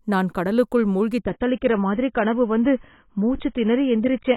நான் கடலுக்குள் மூழ்கி தத்தளிக்கற மாதிரி கனவு வந்து, மூச்சு திணறி எந்திரிச்சேன்.